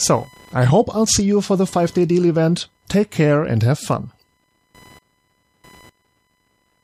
So, I hope I'll see you for the 5DayDeal event. Take care and have fun.